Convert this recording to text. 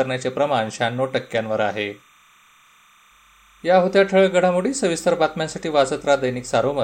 करण्याचे प्रमाण शहाण्णव टक्क्यांवर आहे या होत्या ठळक घडामोडी सविस्तर बातम्यांसाठी वाचत राहा दैनिक सारोमत